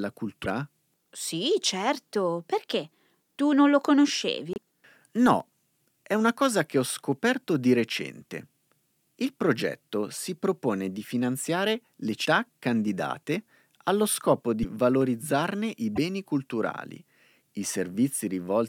cultura? Sì, certo. Perché? Tu non lo conoscevi? No, è una cosa che ho scoperto di recente. Il progetto si propone di finanziare le città candidate allo scopo di valorizzarne i beni culturali, i servizi rivolti